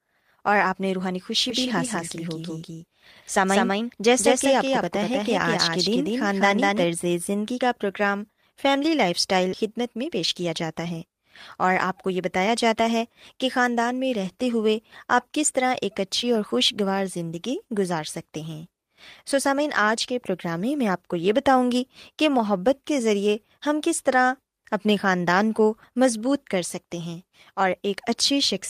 اور آپ نے روحانی خوشی بھی حاصل کی ہوگی سامعین جیسا کہ آپ کو پتہ ہے کہ آج کے دن خاندانی طرز زندگی کا پروگرام فیملی لائف اسٹائل خدمت میں پیش کیا جاتا ہے اور آپ کو یہ بتایا جاتا ہے کہ خاندان میں رہتے ہوئے آپ کس طرح ایک اچھی اور خوشگوار زندگی گزار سکتے ہیں سو سامعین آج کے پروگرام میں میں آپ کو یہ بتاؤں گی کہ محبت کے ذریعے ہم کس طرح اپنے خاندان کو مضبوط کر سکتے ہیں اور ایک اچھی